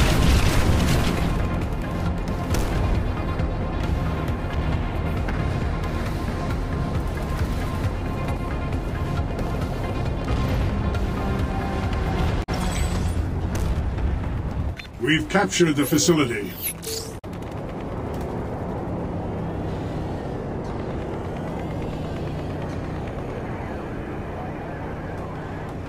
We've captured the facility.